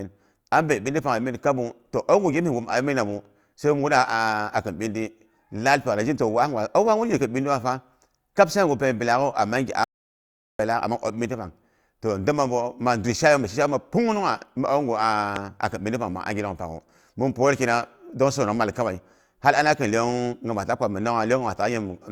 am bye, ɓindiɨ panghe min kabuy toh augu gimis mi aminamu sai mi wura kin ɓindiɨ laad pyok'ghana. Zhena waa pang ko aunapa wur gin a kiun ɓindiɨwapa kab sa'igu peibilaakgu, ama pei laak, am ob ɓindɨi pang. Toh ndoma boh, ma ndyi shaiwu mishina be punungha, mi aungwu a kin ɓindi pang mang angilong pangwu. Min pwolkina dong sonong mal kawai. Har ana kin iyong nyima taak kpap mi war kungtiyan nongha ko iyong nyima taak nyim